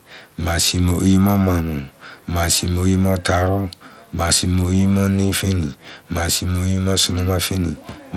maa sii mo oyi mo maamo, maa sii mo oyi me taaru, maa sii mo oyi mo nein feni, maa sii mo oyi mo sonoma feni,